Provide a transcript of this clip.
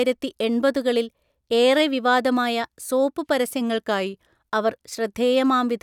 ആയിരത്തിതൊള്ളായിരത്തിഎണ്‍പതുകളിൽ ഏറെ വിവാദമായ സോപ്പ് പരസ്യങ്ങൾക്കായി അവര്‍ ശ്രദ്ധേയമാംവിധം